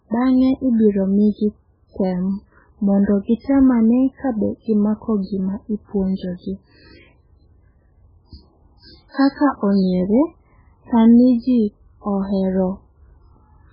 bang'e ibiro mi gi tem, mondo gitem ane ka be gimako gima ipuonjo gi. Kaka ong'ere, sani ji ohero